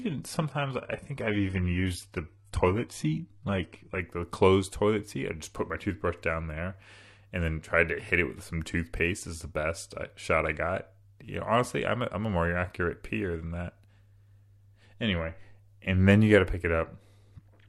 even sometimes I think I've even used the toilet seat, like like the closed toilet seat. I just put my toothbrush down there and then tried to hit it with some toothpaste is the best uh, shot I got. You know, honestly, I'm a, I'm a more accurate peer than that. Anyway, and then you got to pick it up,